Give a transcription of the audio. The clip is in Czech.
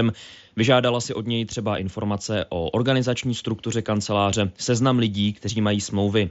Vyžádala si od něj třeba informace o organizační struktuře kanceláře, seznam lidí, kteří mají smlouvy